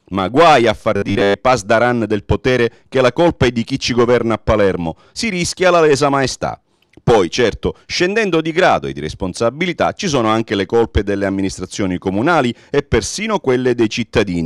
Ma guai a far dire ai pass Pasdaran del potere che la colpa è di chi ci governa a Palermo, si rischia la lesa maestà. Poi, certo, scendendo di grado e di responsabilità, ci sono anche le colpe delle amministrazioni comunali e persino quelle dei cittadini,